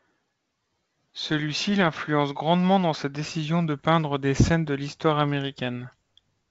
Celui-ci l'influence grandement dans sa décision de peindre des scènes de l'histoire américaine.